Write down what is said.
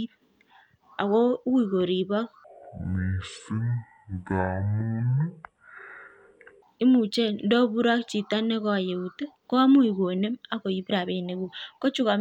kiit. Ako ui koripak mising ngamun imuche ndobure ak chito ne koi eut komuch konem ak koip rapinikuk. ko chu kami